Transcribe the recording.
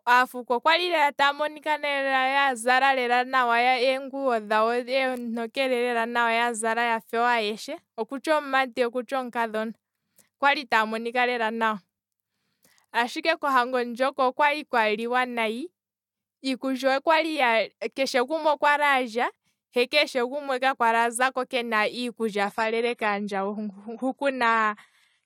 aafuko okwali taya monika lela nawa lela eenguwo dhawo eentokele yazala nawa lela yoopala ayeshe, okutya omumati okutya omukadhona okwali taya monika lela nawa, ashike kohango ndjoka okwali kwa liwa nayi, keshe gumwe okwali alya, he keshe gumwe ka kwali azako kena iikulya afaalele kaandjawo hu kuna,